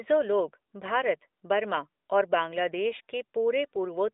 मिज़ो लोग भारत, बर्मा और बांग्लादेश के पूरे पूर्वोत्तर